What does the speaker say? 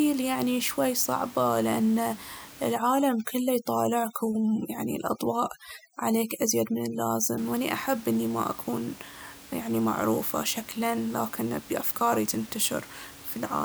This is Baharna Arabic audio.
يعني شوي صعبة لأن العالم كله يطالعكم، يعني الأضواء عليك أزيد من اللازم. وأني أحب إني ما أكون يعني معروفة شكلاً، لكن أبي أفكاري تنتشر في العالم.